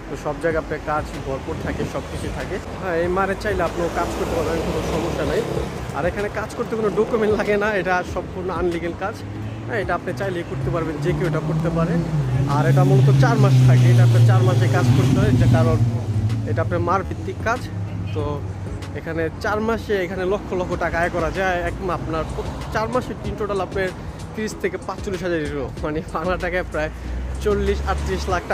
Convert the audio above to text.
তো সব জায়গায় আপনার কাজ ভরপুর থাকে সব কিছু থাকে হ্যাঁ এই মারে চাইলে আপনার কাজ করতে পারবেন কোনো সমস্যা নেই আর এখানে কাজ করতে কোনো ডকুমেন্ট লাগে না এটা সম্পূর্ণ আনলিগেল কাজ হ্যাঁ এটা আপনি চাইলেই করতে পারবেন যে কেউ এটা করতে পারে আর এটা মূলত চার মাস থাকে এটা আপনার চার মাসে কাজ করতে হয় এটা কারণ এটা আপনার মার ভিত্তিক কাজ তো এখানে চার মাসে এখানে লক্ষ লক্ষ টাকা আয় করা যায় একদম আপনার চার মাসে তিন টোটাল আপনার তিরিশ থেকে পাঁচচল্লিশ হাজার ইউরো মানে বাংলা টাকায় প্রায় চল্লিশ আটত্রিশ লাখ